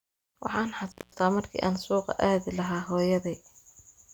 Waxaan xasuustaa markii aan suuqa aadi lahaa hooyaday.